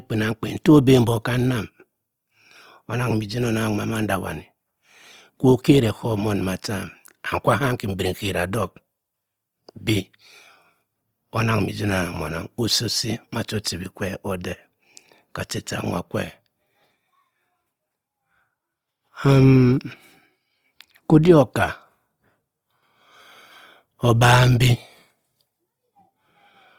kpenamkpen tte obem mbok ka onang mm'ojinong nong a manda wani kwo okeri ekhormott nduma cham and kwa kaam ki mbi nkera dok bi onang mm ijinonnong a onang kwo osi osi macha ochibi kwe ode ka che chaa' nwa kwe, ham- kaa odik oka oban bi